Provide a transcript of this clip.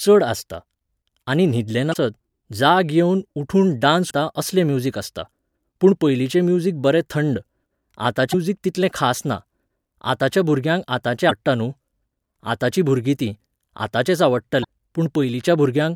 चड आसता. आनी न्हिदले नासत, जाग येवन उठून डान्स जाता असलें म्युजिक आसता. पूण पयलींचें म्युजिक बरे थंड. आताचें म्युजिक तितलें खास ना. आतांच्या भुरग्यांक आताचें आवडटां न्हूं. आताचीं भुरगीं तीं, आताचेंच आवडटलें, पूण पयलींच्या भुरग्यांक